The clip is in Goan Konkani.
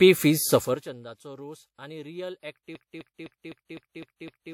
फिझ सफरचंदाचो रोस आनी रियल ॲक्टिव